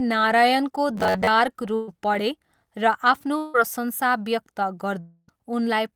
नारायणको 'the dark room' पढे र आफ्नो प्रशंसा व्यक्त गर्दै उनलाई